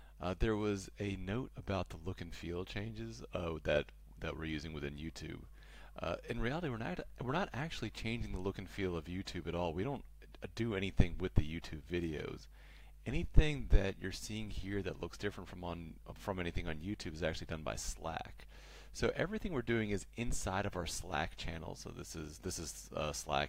Uh, there was a note about the look and feel changes uh, that that we're using within YouTube. Uh, in reality, we're not we're not actually changing the look and feel of YouTube at all. We don't do anything with the YouTube videos anything that you're seeing here that looks different from on from anything on YouTube is actually done by Slack. So everything we're doing is inside of our Slack channel. So this is this is uh, Slack